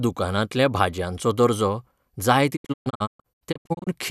दुकानांतल्या भाजयांचो दर्जो जाय तितलो ना तें पळोवन